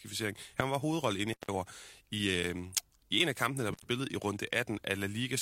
spanskificering. Han var hovedrolleindehaver i, øh, i en af kampene, der blev spillet i runde 18 af La Liga,